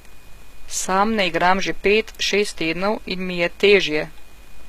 Sam ne igram že pet, šest tednov in mi je težje.